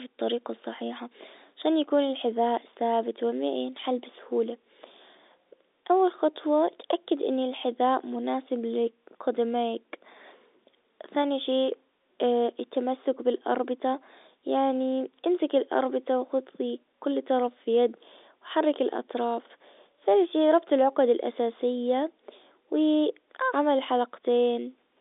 الطريقة الصحيحة عشان يكون الحذاء ثابت وما ينحل بسهولة اول خطوة اتأكد ان الحذاء مناسب لقدميك ثاني شيء التمسك بالاربطة يعني امسك الاربطة وخد في كل طرف في يد حرك الاطراف ثاني شي ربط العقد الأساسية و عمل حلقتين.